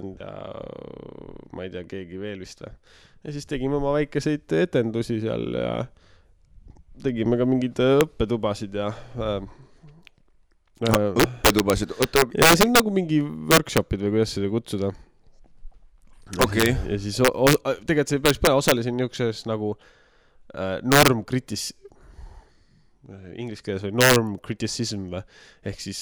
ja ma ei tea, keegi veel vist või. ja siis tegime oma väikeseid etendusi seal ja tegime ka mingeid õppetubasid ja äh, Äh, õppetubasid, oota. ja see on nagu mingi workshop'id või kuidas seda kutsuda. okei okay.. ja siis tegelikult see päris põnev, osalesin niisuguses nagu äh, norm kritis-, inglise keeles oli norm criticism või, ehk siis